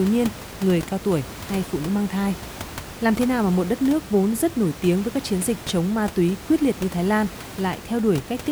niên, người cao tuổi hay phụ nữ mang thai. Làm thế nào mà một đất nước vốn rất nổi tiếng với các chiến dịch chống ma túy quyết liệt như Thái Lan lại theo đuổi cách tiếp